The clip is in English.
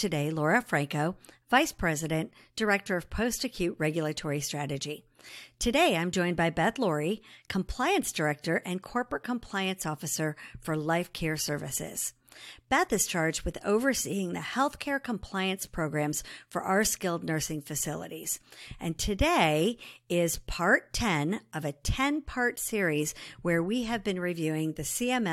today, Laura Franco, Vice President, Director of Post Acute Regulatory Strategy. Today, I'm joined by Beth Lori, Compliance Director and Corporate Compliance Officer for Life Care Services. Beth is charged with overseeing the healthcare compliance programs for our skilled nursing facilities. And today is part 10 of a 10 part series where we have been reviewing the CMS